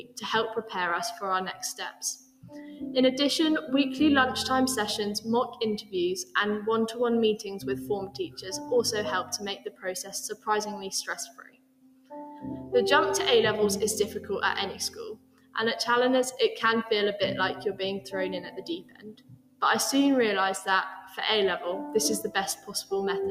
week to help prepare us for our next steps. In addition, weekly lunchtime sessions, mock interviews, and one to one meetings with form teachers also helped to make the process surprisingly stress free. The jump to A levels is difficult at any school, and at Challoners it can feel a bit like you're being thrown in at the deep end. But I soon realised that, for A level, this is the best possible method